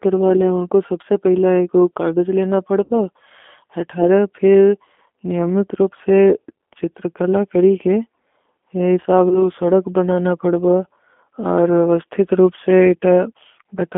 କରଵା ଲେଂଗୋ, ସବସେ ପହିଲା ଏକ କାଗଜ ଲେନା ପଡବା। ଅଥାରା ଫିର ନିଯମତ ରୂପ ସେ ଚିତ୍ରକଲା କରୀ କେ ଯେ ହିସାବରୂ ସଡଗ ବନାନା ପଡବା। ଔର ଵସ୍ତିତ ରୂପ ସେ ଇତା ବତାନା